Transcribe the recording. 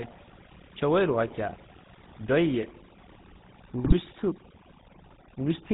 cawayiro walca doyi ye, missu,